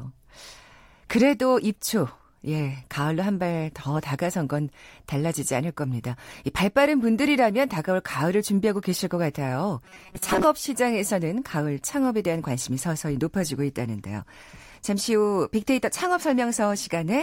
그래도 입추, 예, 가을로 한 발 더 다가선 건 달라지지 않을 겁니다. 이발 빠른 분들이라면 다가올 가을을 준비하고 계실 것 같아요. 창업 시장에서는 가을 창업에 대한 관심이 서서히 높아지고 있다는데요. 잠시 후 빅데이터 창업 설명서 시간에